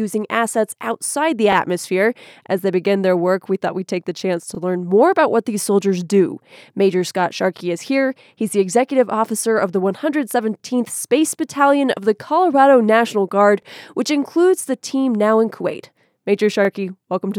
using assets outside the atmosphere. As they begin their work, we thought we'd take the chance to learn more about what these soldiers do. Major Scott Sharkey is here. He's the executive officer of the 117th Space Battalion of the Colorado National Guard, which includes the team now in Kuwait. Major Sharkey, welcome to